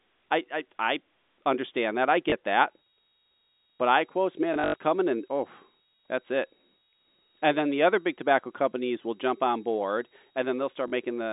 I, I i understand that i get that but IQOS man that's coming and oh that's it and then the other big tobacco companies will jump on board and then they'll start making the